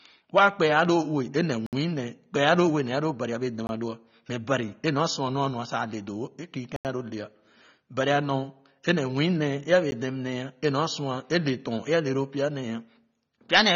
waa kpee alo ye e nee mori nee kpea alo ue ner aloo bari a bee dem aloa mɛ bari e nor a sua nu a nua sa ale doo wo kii ken alo le ah bari anor e nee mowi nee e a bee dem nee e nor a sua e le tɔn é a le loo pya nee pya nee